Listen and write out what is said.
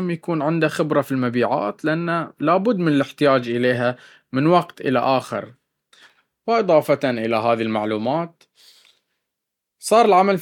يكون عنده خبرة في المبيعات لأنه لابد من الاحتياج اليها من وقت الى وقت آخر, وإضافة الى هذي المعلومات صار العمل